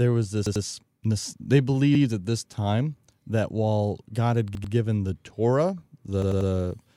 there was this they believed at this time that while God had given the Torah, the